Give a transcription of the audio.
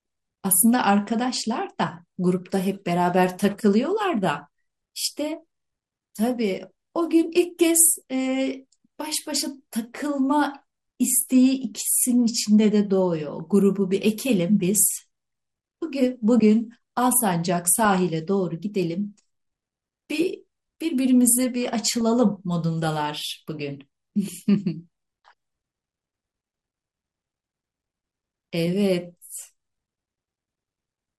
Aslında arkadaşlar da grupta hep beraber takılıyorlar da işte tabii o gün ilk kez e, baş başa takılma isteği ikisinin içinde de doğuyor. Grubu bir ekelim biz. Bugün bugün Alsancak sahile doğru gidelim. Bir birbirimize bir açılalım modundalar bugün. Evet.